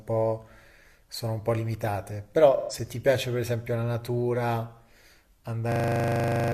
po', sono un po' limitate, però se ti piace per esempio la natura, andare sciare,